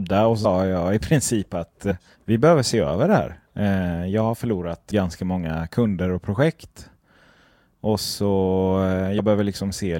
och så sa jag i princip att vi behöver se över det här. Eh, jag har förlorat ganska många kunder och projekt. Och så eh, jag behöver liksom se